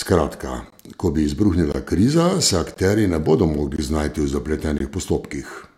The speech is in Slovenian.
Skratka, ko bi izbruhnila kriza, se akterji ne bodo mogli znajti v zapletenih postopkih.